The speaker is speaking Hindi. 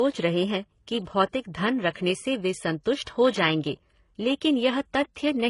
सोच रहे हैं कि भौतिक धन रखने से वे संतुष्ट हो जाएंगे, लेकिन यह तथ्य